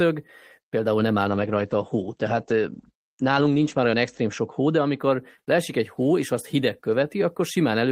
szög, például nem állna meg rajta a hó, tehát nálunk nincs már olyan extrém sok hó, de amikor leesik egy hó, és azt hideg követi, akkor simán